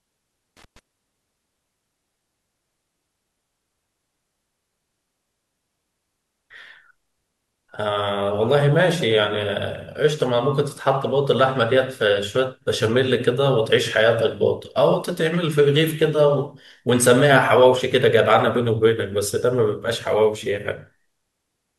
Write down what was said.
آه والله ماشي يعني آه، قشطة ما ممكن تتحط بوط اللحمة ديت في شوية بشاميل كده وتعيش حياتك بوط أو تتعمل في رغيف كده و... ونسميها حواوشي كده جدعانة بيني وبينك بس ده ما بيبقاش حواوشي يعني